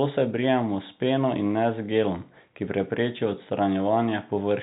se brijemo s peno in ne z gelom, ki prepreči odstranjevanje